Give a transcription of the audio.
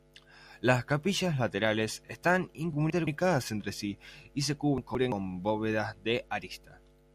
Las capillas laterales están intercomunicadas entre sí y se cubren con bóvedas de arista.